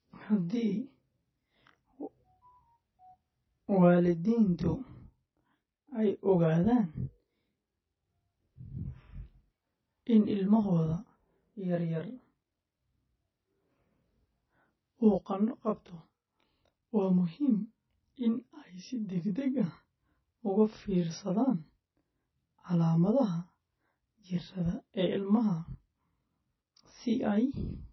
Haddii waalidiintu ay ogaadaan in ilmahooda yar uu qandho qabto, waa muhiim in ay si degdeg ah uga fiirsadaan calaamadaha jirada ee ilmaha si ay